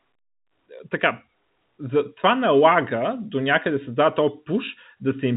така, за, това налага до някъде създава този пуш да се